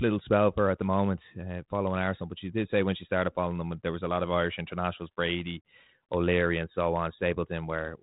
little spell for her at the moment uh, following Arsenal. But she did say when she started following them, there was a lot of Irish internationals, Brady, O'Leary, and so on, Stapleton, where